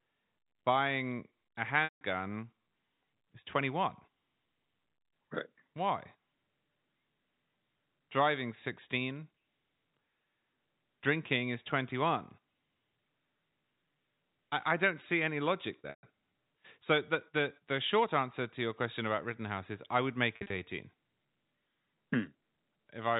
buying a handgun is 21. Right. Why? Driving 16. Drinking is 21. I, I don't see any logic there. So the, the the short answer to your question about Rittenhouse is I would make it 18. Hmm. If I